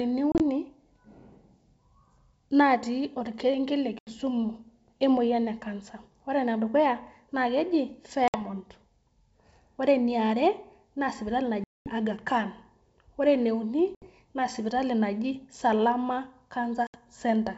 uni natii orkerenket le Kisumu emoyian e kansa. ore ene dukuya naake eji Fairmount, ore eniare naa sipitali naji Agha khan, ore ene uni naa sipitali naji Salama cancer center.